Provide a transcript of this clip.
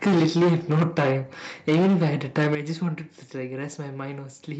cause literally I have no time even if I have the time I just want to rest my mind or sleep